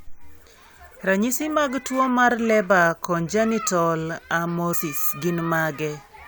Ranyisi mag tuwo mar Leber congenital amaurosis gin mage?